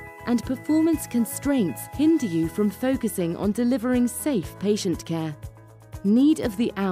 and performance constraints hinder you from focusing on delivering safe patient care. Need of the